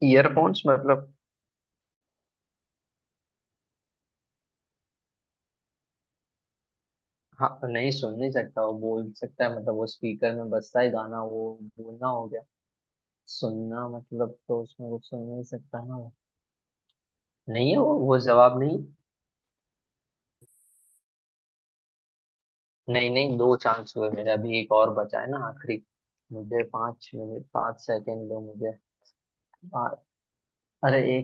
earphones मतलब हाँ नहीं सुन नहीं सकता वो बोल सकता है मतलब वो स्पीकर में बजता है गाना वो बोलना हो गया सुनना मतलब तो उसमें कुछ सुन नहीं सकता ना वो नहीं है वो वो जवाब नहीं नहीं नहीं दो चांस हुए मेरे अभी एक और बचा है ना आखिरी मुझे पाँच मिनट पाँच सेकंड दो मुझे पा, अरे एक